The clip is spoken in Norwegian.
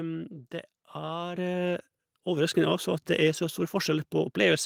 Det er overraskende også at det er så stor forskjell på opplevelse